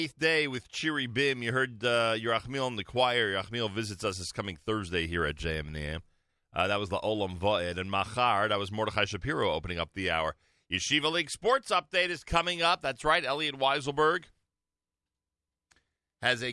eighth day with Cheery Bim. You heard uh, Yerachmiel in the choir. Yerachmiel visits us this coming Thursday here at JM in the AM. Uh, that was the Olam Va'ed. And Machar, that was Mordechai Shapiro opening up the hour. Yeshiva League Sports Update is coming up. That's right, Elliot Weiselberg has a